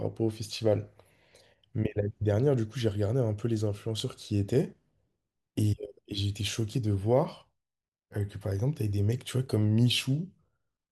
rapport au festival. Mais l'année dernière, du coup, j'ai regardé un peu les influenceurs qui y étaient et, euh, et j'ai été choqué de voir euh, que, par exemple, t'avais des mecs, tu vois, comme Michou,